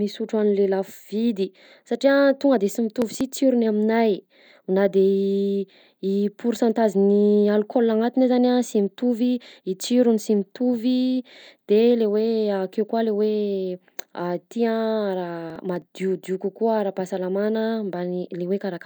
misotro an'le lafo vidy, satria tonga de sy mitovy si tsirony aminahy; na de i pourcentagen'ny alcool agnatiny azany a sy mitovy, i tsirony sy mitovy; de le hoe akeo koa le hoe tia raha madiodio kokoa ara-pahasalamana mban'ny le hoe